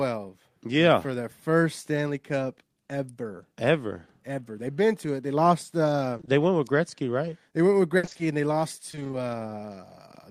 Yeah. For their first Stanley Cup ever. Ever. Ever. They've been to it. They lost. Uh, they went with Gretzky, right? They went with Gretzky and they lost to uh,